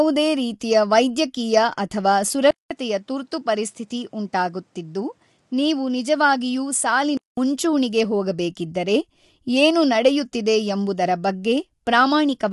ಯಾವುದೇ ರೀತಿಯ ವೈದ್ಯಕೀಯ ಅಥವಾ ಸುರಕ್ಷತೆಯ ತುರ್ತು ಪರಿಸ್ಥಿತಿ ಉಂಟಾಗುತ್ತಿದ್ದು ನೀವು ನಿಜವಾಗಿಯೂ ಸಾಲಿನ ಮುಂಚೂಣಿಗೆ ಹೋಗಬೇಕಿದ್ದರೆ, ಏನು ನಡೆಯುತ್ತಿದೆ ಎಂಬುದರ ಬಗ್ಗೆ ಪ್ರಾಮಾಣಿಕವಾಗಿ